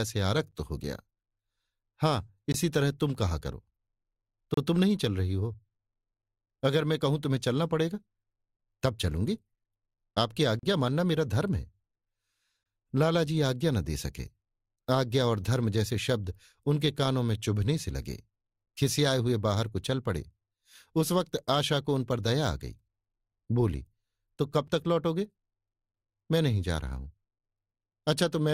से आरक्त तो हो गया हाँ इसी तरह तुम कहा करो तो तुम नहीं चल रही हो अगर मैं कहूं तुम्हें चलना पड़ेगा तब चलूंगी आपकी आज्ञा मानना मेरा धर्म है लालाजी आज्ञा न दे सके आज्ञा और धर्म जैसे शब्द उनके कानों में चुभने से लगे खिसियाए हुए बाहर को चल पड़े उस वक्त आशा को उन पर दया आ गई बोली तो कब तक लौटोगे मैं नहीं जा रहा हूं अच्छा तो मैं